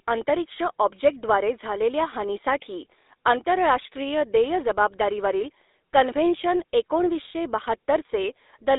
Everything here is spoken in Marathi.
अंतरिक्ष ऑब्जेक्टद्वारे झालेल्या हानीसाठी आंतरराष्ट्रीय देय जबाबदारीवरील कन्व्हेन्शन एकोणवीसशे बहात्तरचे द